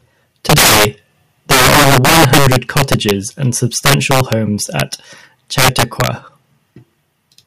Today, there are over one hundred cottages and substantial homes at Chautauqua.